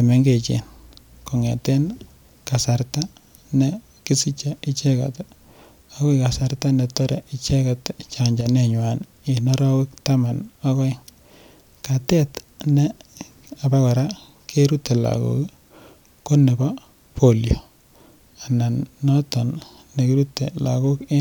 chemengechen kongeten kasarta ne kisische icheget iiih agoi kasarta netore icheget chanchanet nywaan en orowek taman ak oeng, katet ne abagora kerute lagoook konebo polio anan noto negirute lagok